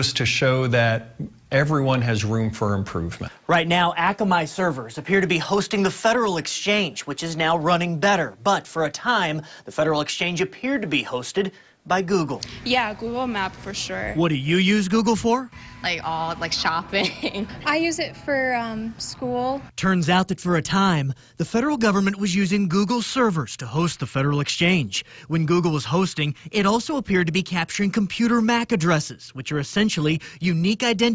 to show that everyone has room for improvement. Right now, Akamai servers appear to be hosting the Federal Exchange, which is now running better. But for a time, the Federal Exchange appeared to be hosted by Google? Yeah, Google Map for sure. What do you use Google for? Like all like shopping. I use it for um, school. Turns out that for a time, the federal government was using Google servers to host the Federal Exchange. When Google was hosting, it also appeared to be capturing computer MAC addresses, which are essentially unique